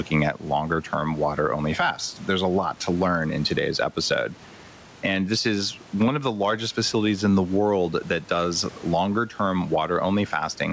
looking at longer term water only fasts. There's a lot to learn in today's episode. And this is one of the largest facilities in the world that does longer term water only fasting,